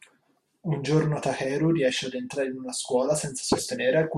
Un giorno Takeru riesce ad entrare in una scuola senza sostenere alcun